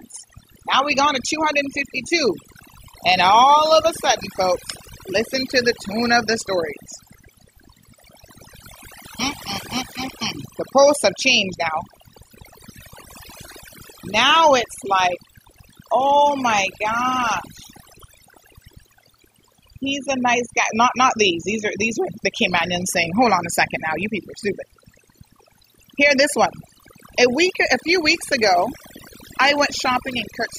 Now we gone to 252. And all of a sudden, folks, listen to the tune of the stories. Mm-mm-mm-mm-mm. The posts have changed now. Now it's like, oh my gosh, he's a nice guy. Not not these. These are these are the Caymanians saying, hold on a second now, you people are stupid. Here, this one. A week, a few weeks ago, I went shopping in Kirk's